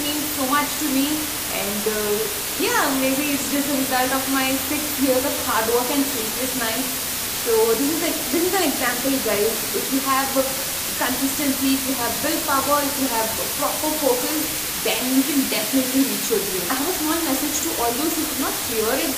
means so much to me and uh, yeah, maybe it's just a result of my six years of hard work and sleepless nights. So this is a, this is an example guys. If you have consistency, if you have willpower, if you have proper focus, then you can definitely reach your dream. I have a small message to all those who could not clear it